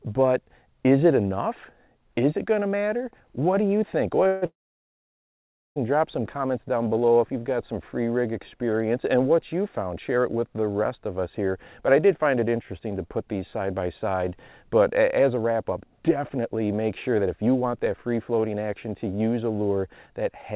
but is it enough is it going to matter? What do you think? Go ahead and drop some comments down below if you've got some free rig experience and what you found. Share it with the rest of us here. But I did find it interesting to put these side by side. But as a wrap up, definitely make sure that if you want that free floating action to use a lure that has